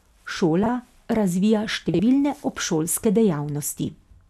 Šola razvija številne obšolske dejavnosti.